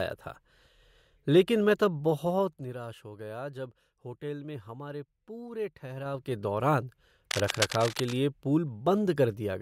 लाया था लेकिन मैं तब बहुत निराश हो गया जब होटल में हमारे पूरे ठहराव के दौरान रखरखाव के लिए पूल बंद कर दिया